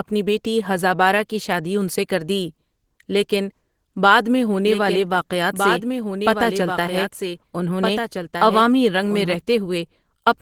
اپنی بیٹی ہزابارہ کی شادی ان سے کر دی لیکن بعد میں ہونے والے واقعات سے پتا چلتا ہے انہوں نے عوامی رنگ میں رہتے ہوئے